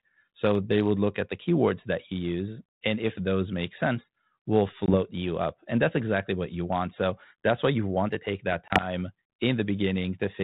So they would look at the keywords that you use. And if those make sense, will float you up. And that's exactly what you want. So that's why you want to take that time in the beginning to